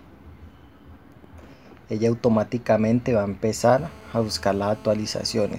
ella automáticamente va a empezar a buscar las actualizaciones.